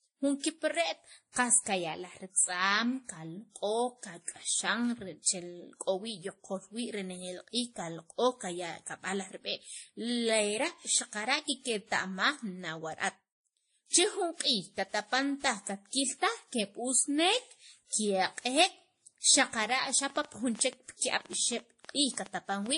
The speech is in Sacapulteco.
jun kipre't qas kaya' laj ritz'aam qaloq'oj kak'axan re che'el k'o wii' yoqol wii' renejeel q'iij lera' kaloq'oj kaya' laj rib'e' lera' xaqara' kiketa'maj nawa' ra'at che jun q'iij katapan taj katkil taj, ke'aq'ek xaqara' xapa' jun chek ki'ab' ixeb' q'iij katapan wii'